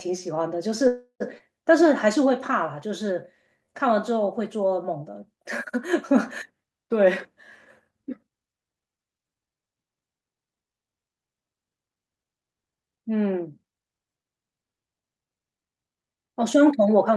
挺喜欢的。就是，但是还是会怕啦，就是看完之后会做噩梦的。对，嗯，哦，双瞳我看